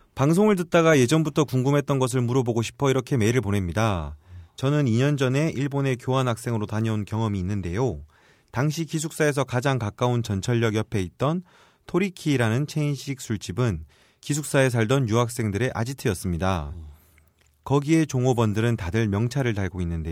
방송을 듣다가 예전부터 궁금했던 것을 물어보고 싶어 이렇게 메일을 보냅니다. 저는 2년 전에 일본에 교환 학생으로 다녀온 경험이 있는데요. 당시 기숙사에서 가장 가까운 전철역 옆에 있던 토리키라는 체인식 술집은 기숙사에 살던 유학생들의 아지트였습니다. 거기에 종업원들은 다들 명찰을 달고 있는데요.